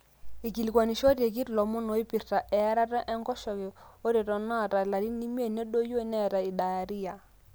eikilikuanishoteki lomon ooipirta earata enkoshoke ore toonaata ilarin imiet nedoyio neeta diarrhea